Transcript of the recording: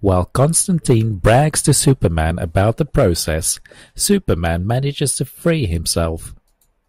While Constantine brags to Superman about the process, Superman manages to free himself.